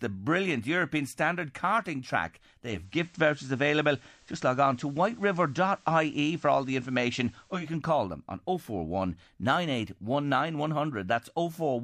the brilliant European Standard karting track. They have gift vouchers available. Just log on to whiteriver.ie for all the information, or you can call them on 041 That's 041